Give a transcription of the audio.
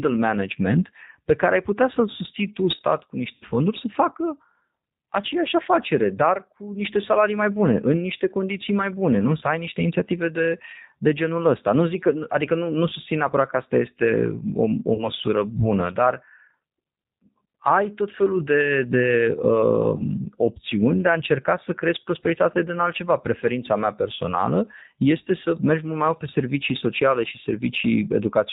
management pe care ai putea să-l susții tu stat cu niște fonduri să facă aceeași afacere, dar cu niște salarii mai bune, în niște condiții mai bune, nu? Să ai niște inițiative de, de genul ăsta. Nu zic că, adică nu, nu susțin neapărat că asta este o, o măsură bună, dar uh, ai tot felul de, de uh, opțiuni de a încerca să crezi prosperitate din altceva. Preferința mea personală este să mergi mult mai mult pe servicii sociale și servicii educaționale